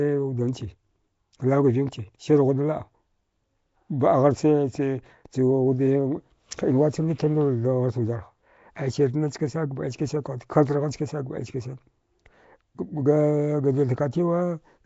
wudanace lawanga vinguche sir gudla. a ba. gharche wude həin wacharve tundrutha gharcha vjarha ai sirna chkansan gabəai chkinsene kawad kaltargha chkansanegajutha katiwa